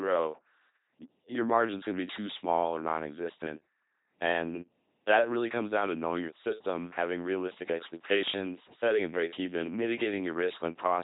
grow, your margin is going to be too small or non existent. And that really comes down to knowing your system, having realistic expectations, setting a break even, mitigating your risk when